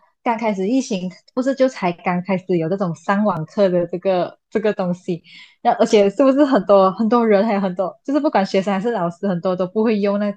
刚开始疫情，不是就才刚开始有这种上网课的这个这个东西，那而且是不是很多很多人还有很多，就是不管学生还是老师，很多都不会用那